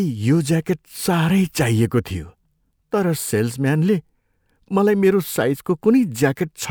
यो ज्याकेट साह्रै चाहिएको थियो तर सेल्सम्यानले मलाई मेरो साइजको कुनै ज्याकेट